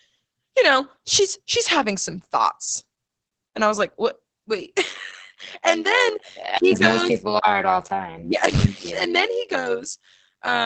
you know, she's she's having some thoughts. And I was like, what wait. and then he goes, most people are at all times. Yeah. and then he goes,